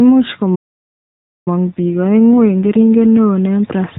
Maimuch komog peek aeng eng keringet neo eng Brazil